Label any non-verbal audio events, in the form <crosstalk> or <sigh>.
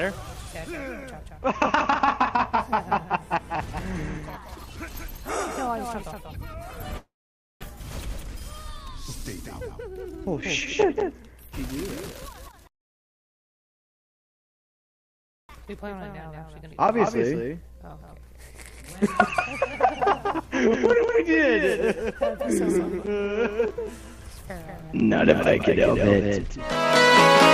her? dead. Good job. no, I just jumped off. Stay down. <laughs> oh shit! You do that. We play on it now. I'm actually gonna. Obviously. Oh, okay. <laughs> what if we did? That'd be so funny. <laughs> Not if I could help it.